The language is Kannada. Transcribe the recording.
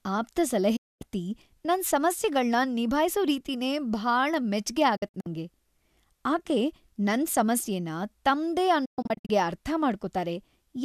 ಆಪ್ತಸಲಹೆಗಾರ್ತಿ ನನ್ ಸಮಸ್ಯೆಗಳ್ನ ನಿಭಾಯ್ಸೋ ರೀತಿನೇ ಭಾಳ ಮೆಚ್ಗೆ ‌ಆಗತ್ತ್ ನಂಗೆ. ಆಕೆ ನನ್‌ ಸಮಸ್ಯೆನ ತಮ್ದೇ ಅನ್ನೋಮಟ್ಗೆ ಅರ್ಥ ಮಾಡ್ಕೊತಾರೆ,